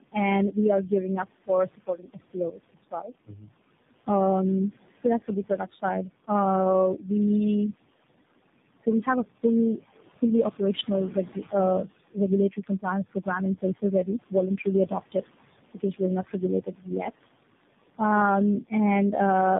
and we are gearing up for supporting STOs as well. Mm-hmm. Um, so that's on the product side. Uh, we so we have a full fully operational uh, regulatory compliance program in place already, voluntarily adopted because we're not regulated yet. Um, and uh,